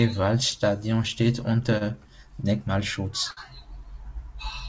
Waldstadion steht unter Denkmalschutz.